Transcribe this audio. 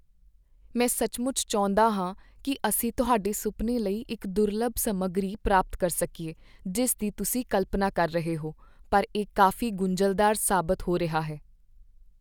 ਮੈਂ ਸੱਚਮੁੱਚ ਚਾਹੁੰਦਾ ਹਾਂ ਕਿ ਅਸੀਂ ਤੁਹਾਡੇ ਸੁਪਨੇ ਲਈ ਉਹ ਦੁਰਲੱਭ ਸਮੱਗਰੀ ਪ੍ਰਾਪਤ ਕਰ ਸਕੀਏ ਜਿਸ ਦੀ ਤੁਸੀਂ ਕਲਪਨਾ ਕਰ ਰਹੇ ਹੋ, ਪਰ ਇਹ ਕਾਫ਼ੀ ਗੁੰਝਲਦਾਰ ਸਾਬਤ ਹੋ ਰਿਹਾ ਹੈ।